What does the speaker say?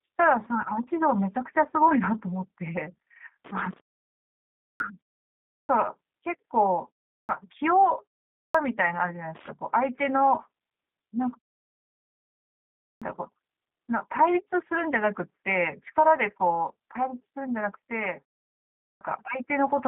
そしたら、その合気道めちゃくちゃすごいなと思って、あか結構、か気を使うみたいなのあるじゃないですか。こう相手の、なんか、だろう、な、対立するんじゃなくって、力でこう、対立するんじゃなくて、んか相手のこと